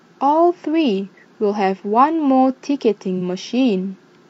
all three will have one more ticketing machine